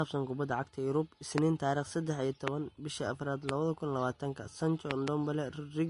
saabsan Kubada Cagta Yurub Isniin tarikh sedex iyo tawan bishi afarad lawadhi kun lawatanka: Sancho, Ndombele, Rodriguez,